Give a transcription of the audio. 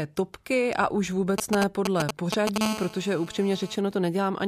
topky a už vůbec ne podle pořadí, protože upřímně řečeno to nedělám ani